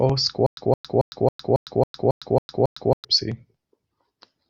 Aw squandered bankruptcy.